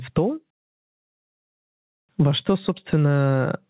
в то, во что, собственно,